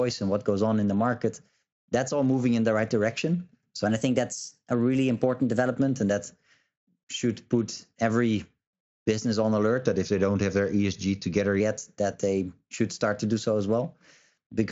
voice in what goes on in the market, that's all moving in the right direction. So, and I think that's a really important development, and that should put every business on alert that if they don't have their ESG together yet, that they should start to do so as well.